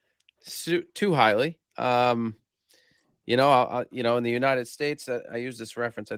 su- too highly. Um, you know, I, you know, in the United States, I, uh, I, used this reference I